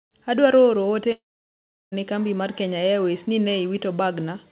adwaro oro ote ne kambi mar kenya airways ni ne iwito bag na